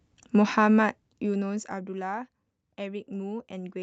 Mohamed Eunos Abdullah Eric Moo and